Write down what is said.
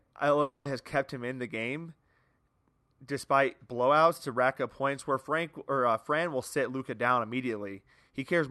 Illinois has kept him in the game despite blowouts to rack up points where Frank or uh, Fran will sit Luka down immediately. He cares